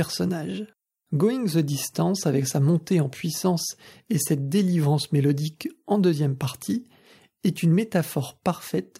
personnage. Going the Distance, avec sa montée en puissance et cette délivrance mélodique en deuxième partie, est une métaphore parfaite